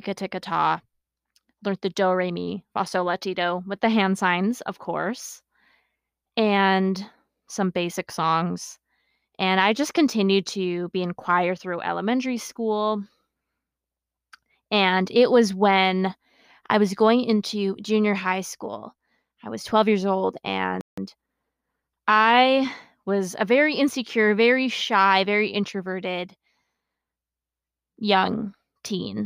ticka ticka ta. Learned the do re mi, fa sol la ti do with the hand signs, of course, and some basic songs. And I just continued to be in choir through elementary school. And it was when I was going into junior high school I was 12 years old and I was a very insecure, very shy, very introverted young teen,